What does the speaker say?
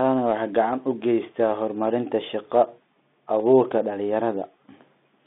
waxa uu gacan ka geystaa horumarinta shaqo abuurka dhalinyarada.